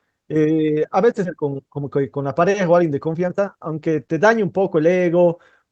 Eh, a veces con, como que con la pareja o alguien de confianza, aunque te dañe un poco el ego